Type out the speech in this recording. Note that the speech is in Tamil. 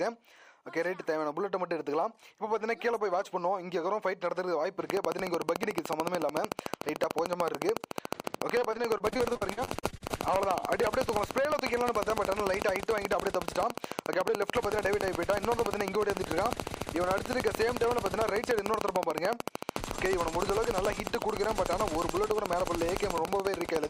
ஓகே ரேட்டு தேவையான புல்லட்டை மட்டும் எடுத்துக்கலாம் இப்போ பார்த்தீங்கன்னா கீழே போய் வாட்ச் பண்ணுவோம் இங்கே எகரும் ஃபைட் நடத்துறதுக்கு வாய்ப்பு இருக்குது பார்த்தீங்கன்னா இங்கே ஒரு பக்கி நிற்கிறது சம்மந்தமே இல்லாமல் லைட்டாக போஞ்ச மாதிரி இருக்குது ஓகே பார்த்தீங்கன்னா இங்கே ஒரு பக்கி வருது பாருங்கள் அவ்வளோதான் அப்படி அப்படியே தூக்கலாம் ஸ்ப்ரேல தூக்கலாம்னு பார்த்தேன் பட் ஆனால் லைட்டாக ஹிட் வாங்கிட்டு அப்படியே தப்பிச்சிட்டான் ஓகே அப்படியே லெஃப்ட்டில் பார்த்தீங்கன்னா டேவிட் ஆகி போயிட்டான் இன்னொரு பார்த்தீங்கன்னா இங்கே ஓடி வந்துட்டு இருக்கான் இவன் அடிச்சிருக்க சேம் டைமில் பார்த்தீங்கன்னா ரைட் சைடு இன்னொருத்தர் பாருங்க ஓகே இவனை முடிஞ்ச அளவுக்கு நல்லா ஹிட்டு கொடுக்குறேன் பட் ஆனால் ஒரு புல்லட் கூட மேலே பல்ல ஏகேம் ரொம்பவே ரிக்கைல் அதிகமாகவும்